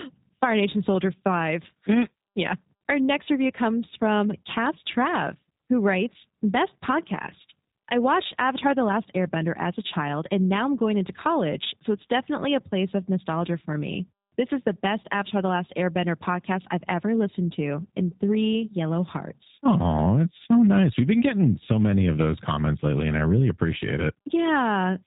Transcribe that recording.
Fire Nation Soldier 5. Mm. Yeah. Our next review comes from Cass Trav, who writes Best podcast. I watched Avatar The Last Airbender as a child, and now I'm going into college, so it's definitely a place of nostalgia for me. This is the best Avatar The Last Airbender podcast I've ever listened to in three yellow hearts. Oh, that's so nice. We've been getting so many of those comments lately, and I really appreciate it. Yeah.